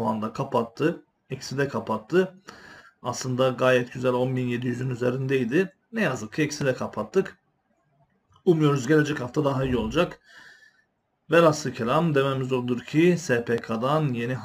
puanda kapattı. eksi de kapattı. Aslında gayet güzel 10.700'ün üzerindeydi. Ne yazık ki eksi de kapattık. Umuyoruz gelecek hafta daha iyi olacak. Velhasıl kelam dememiz odur ki SPK'dan yeni